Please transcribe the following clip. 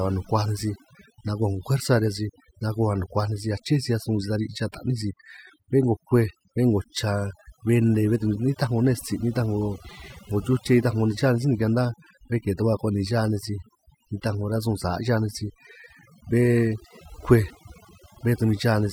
ba nukuaj sij nagoj 'ngo fuersa riñan sij, nago ba nukuaj nej sij aché sij 'hiaj sun sij ta ri' sij cha ta'ní sij, bé 'ngo kwej bé 'ngo cha bé nne bé ta bin nitaj 'ngo nne tsi nitaj 'ngo chuche nitaj 'ngo nunj cha nej sí niki ka na bé ke ta baj akuan nin cha nej sij nitaj 'ngo rasun sa' cha nej sij bé kwej bé ta bin cha nej